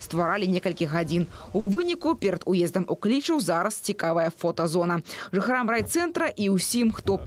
стваралі некалькі гадзін у выніку перад уездам у клічаў зараз цікавая фотазона жыхарам райцэнтра і ўсім кто